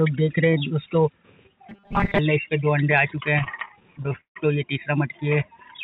लोग देख रहे हैं दोस्तों माशाल्लाह इस पर दो अंडे आ चुके हैं दोस्तों ये तीसरा मटकी है